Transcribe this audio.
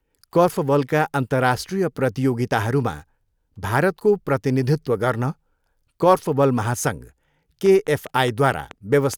कोर्फबलका अन्तर्राष्ट्रिय प्रतियोगिताहरूमा भारतको प्रतिनिधित्व गर्न, कोर्फबल महासङ्घ, केएफआईद्वारा